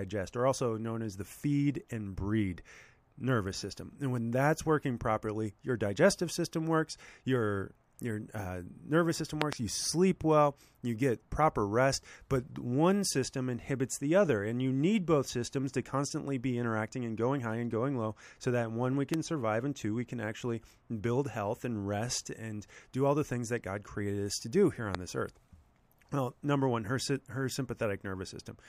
digest, or also known as the feed and breed nervous system. And when that's working properly, your digestive system works, your your uh, nervous system works, you sleep well, you get proper rest, but one system inhibits the other. And you need both systems to constantly be interacting and going high and going low so that one, we can survive, and two, we can actually build health and rest and do all the things that God created us to do here on this earth. Well, number one, her her sympathetic nervous system